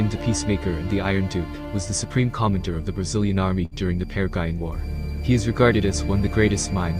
the Peacemaker and the Iron Duke, was the supreme commander of the Brazilian army during the Paraguayan War. He is regarded as one of the greatest minds